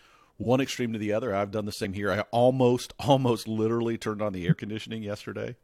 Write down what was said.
one extreme to the other. I've done the same here. I almost, almost literally turned on the air conditioning yesterday,